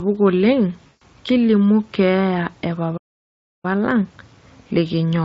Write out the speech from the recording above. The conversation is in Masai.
oleng kilimu keeya e papa lang' likinyorr.